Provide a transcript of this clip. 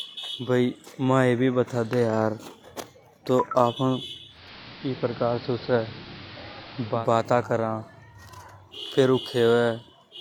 भई मयभी बता दे यार ई प्रकार से उसे बाटा करा फेर ऊ खेवे